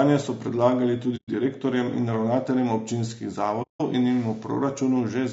so predlagali tudi direktorjem in ravnateljem občinskih zavodov in jim v proračunu že